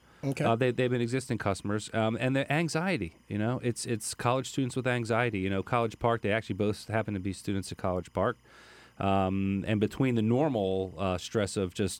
Okay. Uh, they, they've been existing customers, um, and their anxiety. You know, it's it's college students with anxiety. You know, College Park. They actually both happen to be students at College Park. Um, and between the normal uh, stress of just